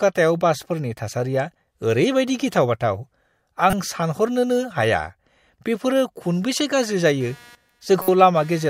कलकातायाव बासफोरनि थासारिआ ओरैबायदि गिथाव-बाथाव! आं सानह'रनोनो हाया बेफोरो खुनबेसे गाज्रि जायो, जोंखौ लामा